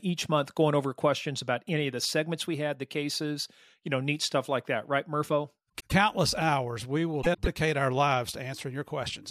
each month going over questions about any of the segments we had, the cases, you know, neat stuff like that. Right, Murpho? countless hours we will dedicate our lives to answering your questions.